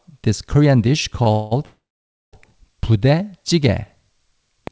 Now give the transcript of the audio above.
this Korean dish called pude jjigae.